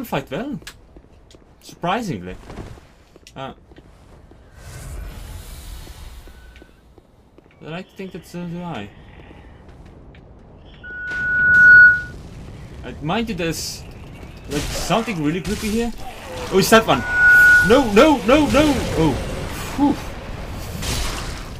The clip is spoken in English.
fight well. Surprisingly. Uh, Then I think that so do I. And mind you, there's like something really creepy here. Oh, it's that one. No, no, no, no. Oh, Whew.